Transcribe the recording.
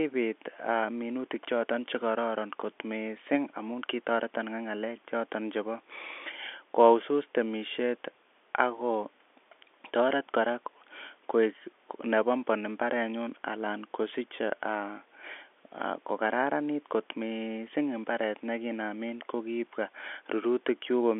kibit wolutik choton che kororon kot mising amun kitoreton ak ng'alek choton chebo kousus temisiet ak ko toret kora koik ne bonbon mbarenyun alan kosich kokararanit kot mising mbaret ne kinamin ko kibwa rurutikyuk